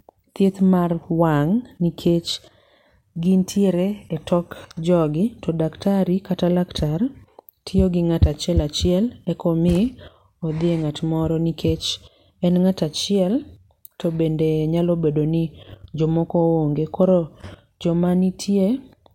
thieth mar wang' nikech gin tiere etok jogi to daktari kata laktar tiyo gi ng'ato achiel achiel, eko omi odhi e ng'at moro nikech en ng'ato achiel to bende nyalo bedo ni jomoko onge koro joma nitie